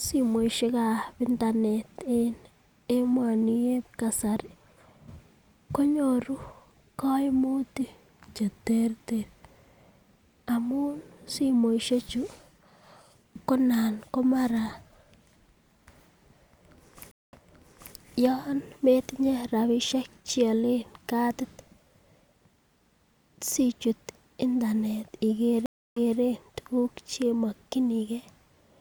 Simoishek ab intenet en emoni eb kasari konyoru koimutik che terter amun simoisheju konan komara yon metinye rabishek che olen katit sichut internet igeren tuguk che mokinige